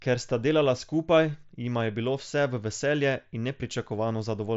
Ker sta delala skupaj, jima je bilo vse v veselje in nepričakovano